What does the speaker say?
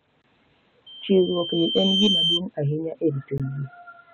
Chiwruok ni en gima duong’ ahinya e rito yie